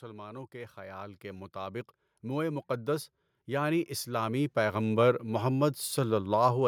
مسلمانوں کے خیال کے مطابق موئے مقدس یعنی اسلامی پیغمبر محمد صلی اللہ